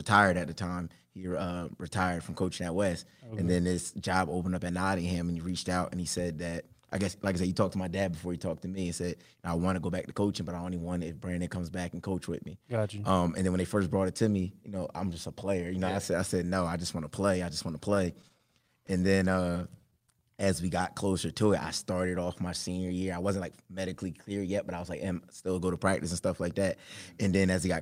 retired at the time. He uh, retired from coaching at West, okay. and then this job opened up at Nottingham, and he reached out and he said that. I guess, like I said, he talked to my dad before he talked to me and said, I want to go back to coaching, but I only want if Brandon comes back and coach with me. Gotcha. Um, and then when they first brought it to me, you know, I'm just a player. You know, yeah. I said, I said, no, I just want to play. I just want to play. And then uh, as we got closer to it, I started off my senior year. I wasn't like medically clear yet, but I was like, am still go to practice and stuff like that. And then as it got